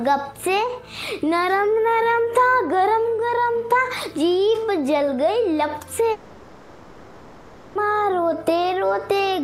गप से नरम नरम था गरम गरम था जीप जल गई लप से मामा रोते